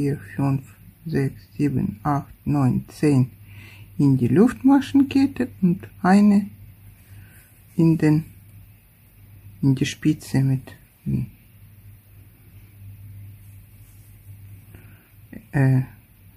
5, 6, 7, 8, 9, 10 in die Luftmaschenkette und eine in den in die Spitze mit hm. äh,